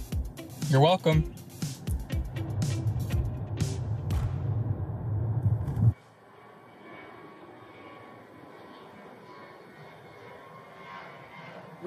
You're welcome.